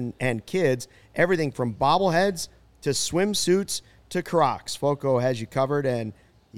and kids. Everything from bobbleheads to swimsuits to Crocs. Foco has you covered and the